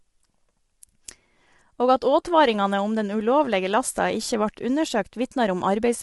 Og at åtvaringane om den ulovlege lasta ikkje vart undersøkt, vitnar om